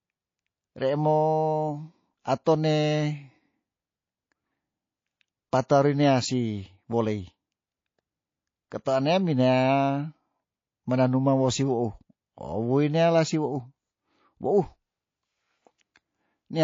re mo atone patuari nea si wolei ketea nea mina menanumah wosi wou oh wuyi nea lasi weu weu nia